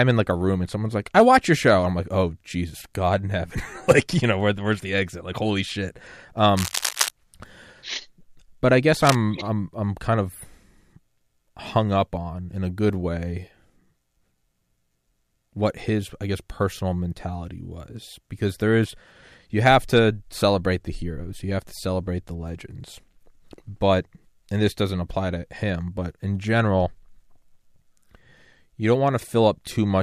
I'm in like a room and someone's like, "I watch your show," I'm like, "Oh Jesus, God in heaven!" like you know, where, where's the exit? Like holy shit. Um, but I guess I'm I'm I'm kind of hung up on in a good way what his I guess personal mentality was because there is you have to celebrate the heroes, you have to celebrate the legends, but and this doesn't apply to him, but in general you don't want to fill up too much